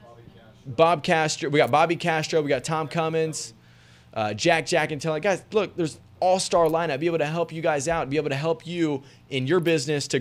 Uh, Bob Castro. We got Bobby Castro. We got Tom Cummins, uh, Jack Jack and Telling. Guys, look, there's all-star lineup, be able to help you guys out, be able to help you in your business to